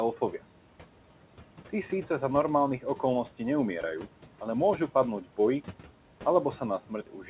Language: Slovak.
elfovia. Tí síce za normálnych okolností neumierajú, ale môžu padnúť v boji alebo sa na smrť